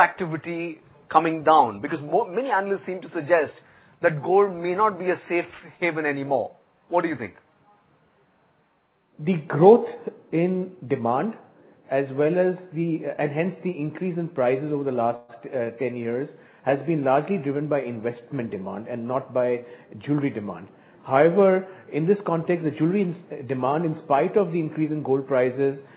activity coming down? Because many analysts seem to suggest that gold may not be a safe haven anymore. What do you think? The growth in demand as well as the, and hence the increase in prices over the last uh, 10 years has been largely driven by investment demand and not by jewelry demand. However, in this context, the jewelry demand, in spite of the increase in gold prices